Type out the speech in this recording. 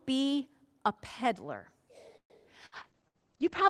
be a peddler. You probably